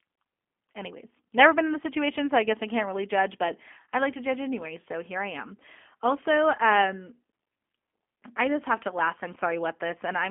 Anyways, never been in the situation, so I guess I can't really judge, but I like to judge anyway, so here I am. Also, um, I just have to last. I'm sorry what this, and I'm